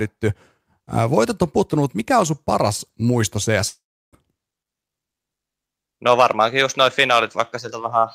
voitot on puuttunut, mikä on sun paras muisto CS-parista? No varmaankin just noin finaalit, vaikka sieltä vähän